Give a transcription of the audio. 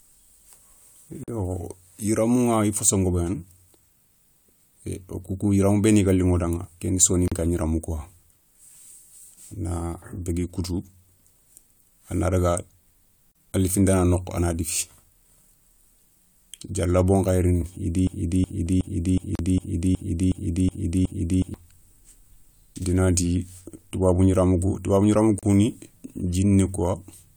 Yoo yiramouηa i fasson nguobo gnani wo koukou yiramou bééni ga liηo daηa ké ni sooninka gniramou kouwa, na bégui koutou a na daga a lifi ndana nokhou a na lifi, dialabo nkay rini idiyi dinanti toubabou gniramou kou. Toubabou gniramou kou ni djine ni kouwa